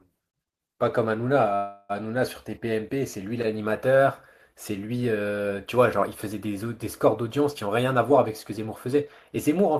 Pas comme Hanouna. Hanouna sur T P M P, c'est lui l'animateur, c'est lui, euh, tu vois, genre il faisait des, au- des scores d'audience qui ont rien à voir avec ce que Zemmour faisait. Et Zemmour, en